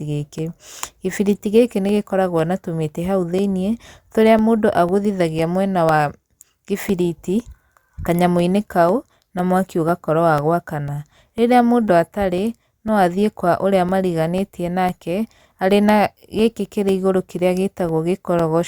gĩkĩ. Gĩbiriti gĩkĩ nĩ gĩkoragwo na tũmĩtĩ hau thĩiniĩ , tũrĩa mũndũ agũthithagia mwena wa gĩbiriti kanyamũ-inĩ kau na mwaki ũgakorwo wa gwakana. Rĩrĩa mũndũ atarĩ, no athiĩ kwa ũrĩa mariganĩtie nake, arĩ na gĩkĩ kĩrĩ igũrũ kĩrĩa gĩtagwo gĩkorogoco,